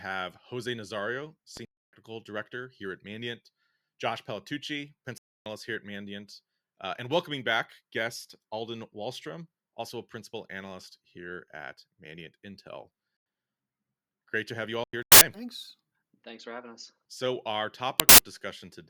have Jose Nazario, Senior Technical Director here at Mandiant, Josh Palatucci, Principal Analyst here at Mandiant, uh, and welcoming back guest Alden Wahlstrom, also a Principal Analyst here at Mandiant Intel. Great to have today. Thanks. Thanks for having us. So, our topic of discussion